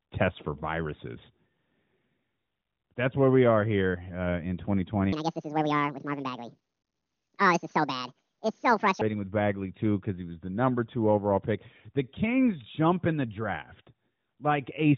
tests for viruses that's where we are here uh, in 2020, and I guess this is where we are with Marvin Bagley. Oh, this is so bad. It's so frustrating with Bagley too because he was the number two overall pick. The Kings jump in the draft, like a